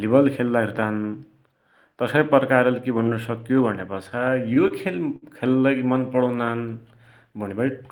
भलिबल खेली राख्दान। तसै प्रकारले कि भुण्णु सक्यो भुण्यापाछा यो खेल्लाकी मन पडुनान भुणिबटे